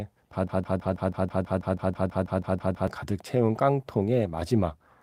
받으신 가득 채운 깡통의 마지막